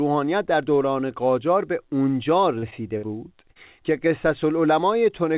روحانیت در دوران قاجار به اونجا رسیده بود که قصص العلمای